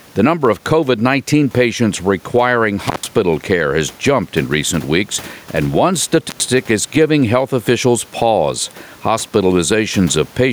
The number of COVID 19 patients requiring hospital care has jumped in recent weeks, and one statistic is giving health officials pause. Hospitalizations of